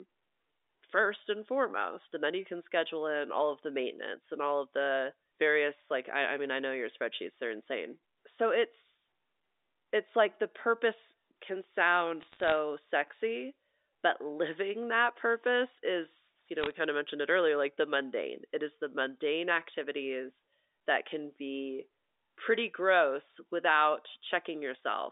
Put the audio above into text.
first and foremost and then you can schedule in all of the maintenance and all of the various like I, I mean i know your spreadsheets they're insane so it's it's like the purpose can sound so sexy but living that purpose is you know we kind of mentioned it earlier like the mundane it is the mundane activities that can be pretty gross without checking yourself.